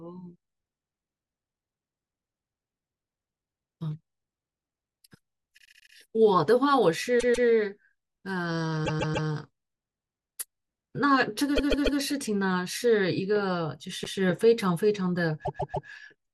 我的话，我是，呃，那这个事情呢，是一个就是非常非常的